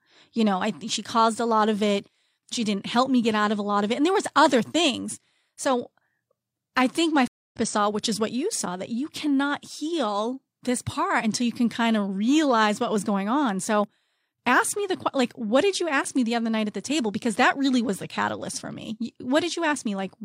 You know, I think she caused a lot of it. She didn't help me get out of a lot of it. And there was other things. So I think my therapist saw, which is what you saw, that you cannot heal this part until you can kind of realize what was going on. So ask me the like what did you ask me the other night at the table because that really was the catalyst for me what did you ask me like